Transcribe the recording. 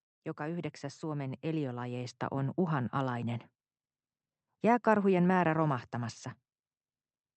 joka yhdeksäs Suomen eliölajeista on uhanalainen. Jääkarhujen määrä romahtamassa.